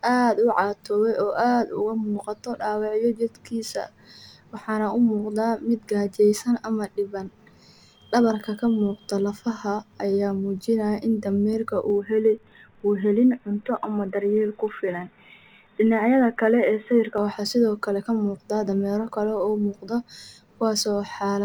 aad u dhuudhuuban, oo aan cunto ku filan helin, waxay muujiyaan calaamado cad oo macaluusha ah sida xididdooyinka fagaareed ee soo baxaya jirkooda, indhahooda oo aad u qallalan iyo murqaha oo aan xoog lahayn, maadaama ay ku nool yihiin nafaqo la’aanta oo ay ku sii xumaadaan cuntada biyaha iyo dheecaanada la’aanta, taas oo keenta inay awood u lahayn inay iskaga soo bixiyaan